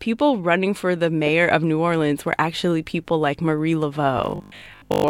people running for the mayor of New Orleans were actually people like Marie Laveau or